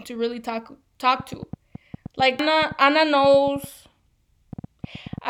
to really talk talk to. Like Anna Anna knows